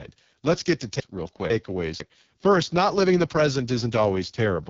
Let's get to takeaways real quick. First, not living in the present isn't always terrible